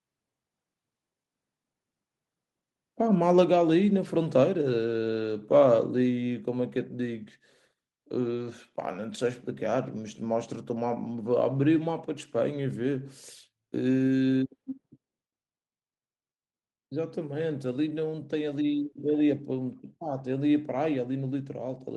Pá, Málaga ali na fronteira, eh, pá, ali, como é que eu te digo? Eh, pá, não te sei explicar, mas mostra-te o mapa- abrir o mapa de Espanha e ver. Eh, Exatamente, ali não tem ali, ali, a- ah, tem ali a praia, ali no litoral, estás